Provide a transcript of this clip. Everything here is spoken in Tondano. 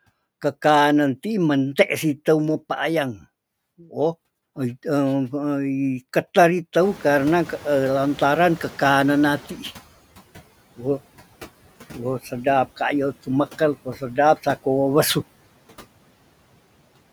Kekanenti mente siteu mopayang oh kete ri teu karna ke e lantaran kekanena ti ih woh siwo sedap kayo tu mekel ko sedap sako wowesuh,